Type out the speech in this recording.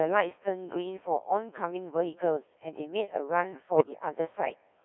the lights turned green for oncoming vehicles and they made a run for the other side